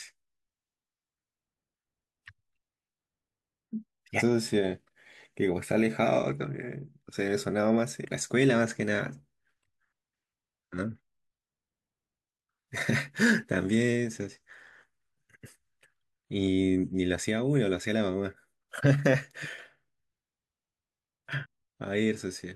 socio. que como está alejado también, o sea, me sonaba más por la escuela más que nada, ¿no? También, socio. Y ni lo hacía uno, lo hacía la mamá. A ver, socio,